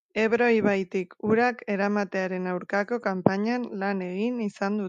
Ebro ibaitik urak eramatearen aurkako kanpainan lan egin izan